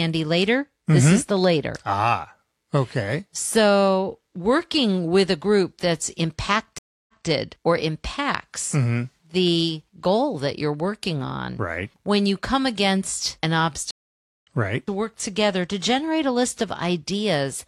handy later. This mm-hmm. is the later. Ah, okay. So working with a group that's impacted or impacts mm-hmm the goal that you're working on. Right. When you come against an obstacle, right. To work together to generate a list of ideas